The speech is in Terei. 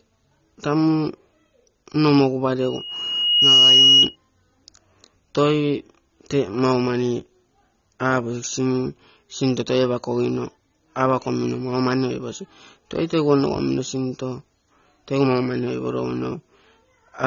tamu nomogupa regu nagai mm aposi sinto toi apakomino maumani oiposi, toi tege onogomino tegu maumani